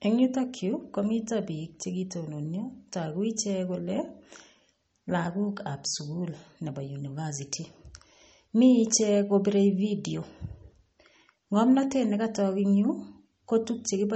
Eng yutokyu komito piik chekitononio. Togu ichek kole lagokab sugul nebo university. Mi ichek kopirei video. Ng'omnotet nekatok engyu, ko tukchekiboishe